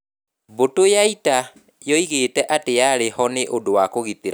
Mbũtũ ya ita yoigĩte atĩ yarĩ ho nĩ ũndũ wa kũgitĩra